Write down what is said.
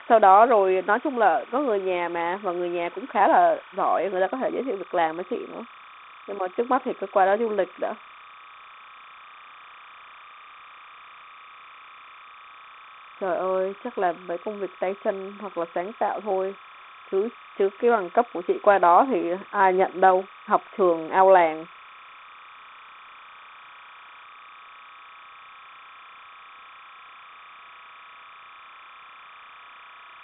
sau đó rồi nói chung là có người nhà mà và người nhà cũng khá là giỏi người ta có thể giới thiệu việc làm với chị nữa nhưng mà trước mắt thì cứ qua đó du lịch đã trời ơi chắc là mấy công việc tay chân hoặc là sáng tạo thôi chứ chứ cái bằng cấp của chị qua đó thì ai nhận đâu học trường ao làng